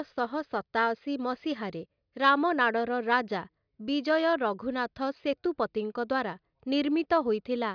ସତାଅଶୀ ମସିହାରେ ରାମନାଡ଼ର ରାଜା ବିଜୟ ରଘୁନାଥ ସେତୁପତିଙ୍କ ଦ୍ୱାରା ନିର୍ମିତ ହୋଇଥିଲା ।